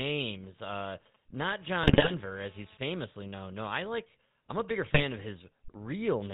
names. Uh, not John Denver, as he's famously known. No, I like. I'm a bigger fan of his real